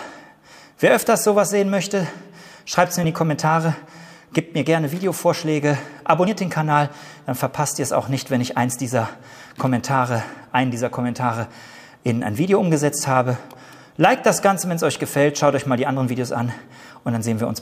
Wer öfters sowas sehen möchte, schreibt es mir in die Kommentare, gebt mir gerne Videovorschläge, abonniert den Kanal, dann verpasst ihr es auch nicht, wenn ich eins dieser Kommentare, einen dieser Kommentare in ein Video umgesetzt habe. Liked das Ganze, wenn es euch gefällt, schaut euch mal die anderen Videos an und dann sehen wir uns